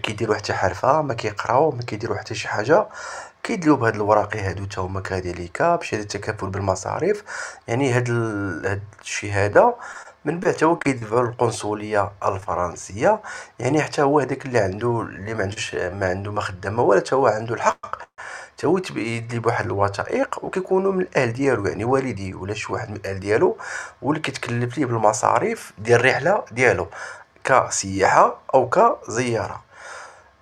كيديروا حتى حرفه ما كيقراو ما كيديروا حتى شي حاجه كيدلو بهاد الوراقي هادو تا هما كذلك بشهاده التكافل بالمصاريف يعني هاد هاد الشهاده من بعد هو كيدفعوا القنصليه الفرنسيه يعني حتى هو هذاك اللي عنده اللي ما عندوش ما عنده ما خدامه ولا تا هو عنده الحق تا هو يدلي بواحد الوثائق وكيكونوا من الاهل ديالو يعني والدي ولا شي واحد من الاهل ديالو هو اللي كيتكلف ليه بالمصاريف ديال الرحله ديالو كسياحه او كزياره